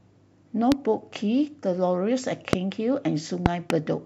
North Boat Quay The Laurels at Cairnhill and Sungei Bedok